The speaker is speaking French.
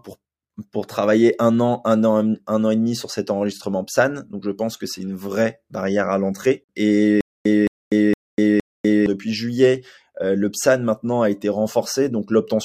pour pour travailler un an, un an, un an et demi sur cet enregistrement PSAN. Donc je pense que c'est une vraie barrière à l'entrée. Et, depuis juillet, euh, le PSAN maintenant a été renforcé. Donc l'obtention